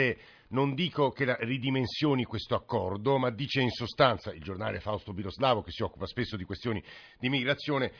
non dico che ridimensioni questo accordo, ma dice in sostanza, il giornale Fausto Biroslavo che si occupa spesso di questioni di migrazione,